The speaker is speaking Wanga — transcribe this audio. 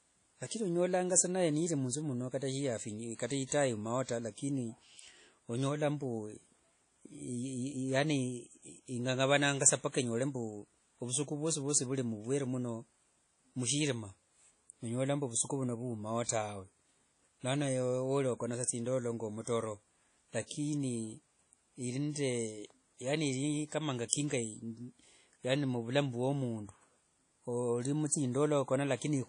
Lakini onyolanga sa nayo niiri munzu muno kata siiyafingia kata itaa yuumao ta lakini onyola mbu yaaani ing'ang'avananga sa mpaka inyole ovusuku vuosi vuosi vuri muvweru muno mushirima onyola mbu vusuku vuno vuumao tawe, lano yewe woori okona sa etsindolo nga omutoro, lakini iri nde, yaaani iri kama nga kinga, yaaani muvulamu vwo mundu, ori mutsindolo okona lakini